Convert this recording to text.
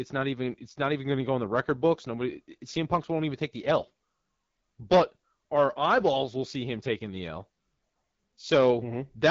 It's not even. It's not even going to go in the record books. Nobody. CM Punk's won't even take the L, but our eyeballs will see him taking the L. So mm-hmm. that's